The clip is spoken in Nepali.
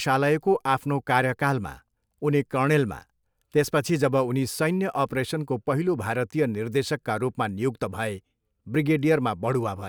निदेशालयको आफ्नो कार्यकालमा, उनी कर्णेलमा, त्यसपछि जब उनी सैन्य अपरेसनको पहिलो भारतीय निर्देशकका रूपमा नियुक्त भए, ब्रिगेडियरमा बढुवा भए।